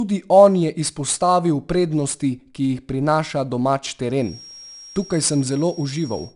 Tudi on je izpostavil prednosti, ki jih prinaša domač teren: "Tukaj sem zelo užival.